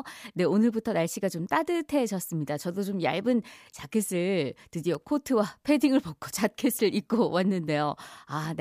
네, 오늘부터 날씨가 좀 따뜻해졌습니다. 저도 좀 얇은 자켓을 드디어 코트와 패딩을 벗고 자켓을 입고 왔는데요. 아,